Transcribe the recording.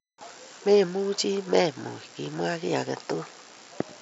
Memuchi memuch kimwa kiy agetugul.